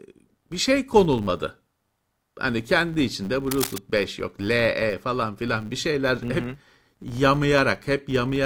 bir şey konulmadı. Hani kendi içinde Bluetooth 5 yok, LE falan filan bir şeyler Hı-hı. hep yamayarak, hep yamayarak